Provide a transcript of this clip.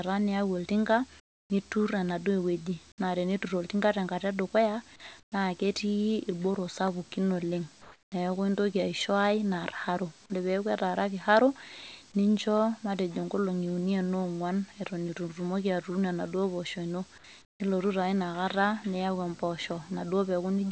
niyau oltinka niturr enaduo wueji naa teneturr oltinka tenkata edukuya naa ketii irboro sapukin oleng neeku intoki aisho ae narr haro ore peeku etaraki haro nincho matejo nkolong'i uni enaa ong'uan eton etu itumoki atuuno enaduo poosho ino nilotu taa ianakata niyau emposho enaduo peku nijo